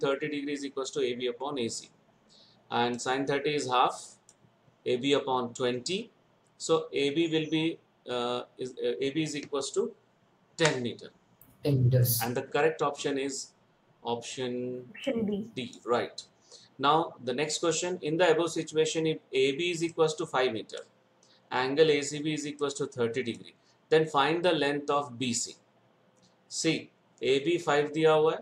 30 degrees equals to AB upon AC and sine 30 is half AB upon 20. So AB will be uh, is uh, AB is equals to 10 meter. 10 meters. And the correct option is option, option D, Right. Now the next question in the above situation if AB is equals to 5 meter, angle ACB is equals to 30 degree, then find the length of BC. See AB 5 the हुआ है